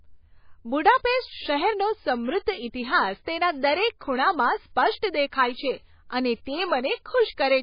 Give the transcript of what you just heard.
Budapest શહેરનો સમૃદ્ધ ઇતિહાસ તેના દરેક ખૂણામાં સ્પષ્ટ દેખાય છે અને તે મને ખુશ કરે